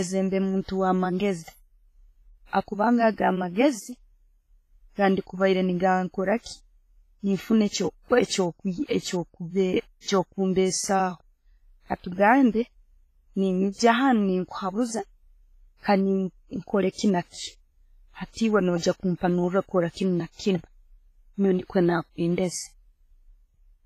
mbe muntu wamagezi, akubanga ago amageezi, kandi kubaire negankoraki, nenfuna ekyo kumbesaho katugambe nenyigyahano nekuhabuza hanu nkole ki naki haiti ewe noija kumpanura kora kinu nakinu nyonwe nikwo nakwendeze.